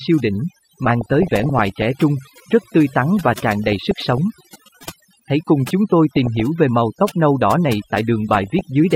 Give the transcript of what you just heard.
siêu đỉnh, mang tới vẻ ngoài trẻ trung, rất tươi tắn và tràn đầy sức sống. Hãy cùng chúng tôi tìm hiểu về màu tóc nâu đỏ này tại đường bài viết dưới đây